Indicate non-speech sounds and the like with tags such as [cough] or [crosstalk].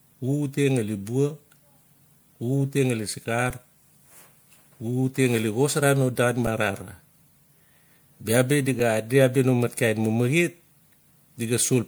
xuxute ngali bua, xuxute ngali sikar, [noise] xuxute ngali xosara no daan mara arara. Bia bi di ga adi abia no matkain mamahet di ga sol